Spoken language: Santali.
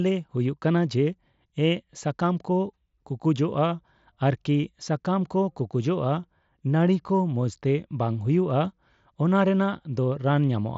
ᱦᱩᱭᱩᱜ ᱠᱟᱱᱟ ᱡᱮ ᱮᱸ, ᱥᱟᱠᱟᱢ ᱠᱚ ᱠᱩᱠᱩᱡᱚᱜᱼᱟ ᱟᱨᱠᱤ᱾ ᱥᱟᱠᱟᱢ ᱠᱚ ᱠᱩᱠᱩᱡᱚᱜᱼᱟ, ᱱᱟᱲᱤ ᱠᱚ ᱢᱚᱸᱡ ᱛᱮ ᱵᱟᱝ ᱦᱩᱭᱩᱜᱼᱟ ᱾ ᱚᱱᱟ ᱨᱮᱱᱟᱜ ᱫᱚ ᱨᱟᱱ ᱧᱟᱢᱚᱜᱼᱟ